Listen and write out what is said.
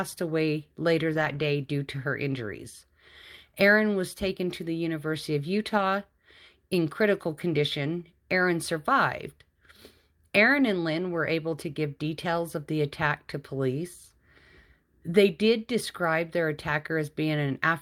away later that day due to her injuries. Aaron was taken to the University of Utah in critical condition. Aaron survived. Aaron and Lynn were able to give details of the attack to police. They did describe their attacker as being an